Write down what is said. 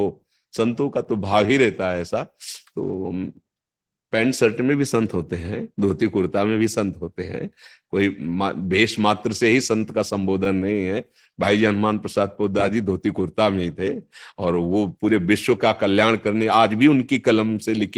संतों का तो भाव ही रहता है ऐसा तो पैंट शर्ट में भी संत होते हैं धोती कुर्ता में भी संत होते हैं कोई भेष मात्र से ही संत का संबोधन नहीं है भाई जी हनुमान प्रसाद पोदा जी धोती कुर्ता में ही थे और वो पूरे विश्व का कल्याण करने आज भी उनकी कलम से लिखी